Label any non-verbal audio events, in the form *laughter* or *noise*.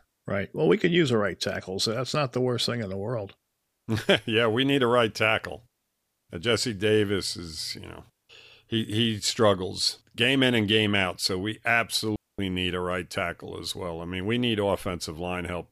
Right. Well, we could use a right tackle, so that's not the worst thing in the world. *laughs* yeah, we need a right tackle. Uh, Jesse Davis is, you know, he he struggles game in and game out. So we absolutely need a right tackle as well. I mean, we need offensive line help.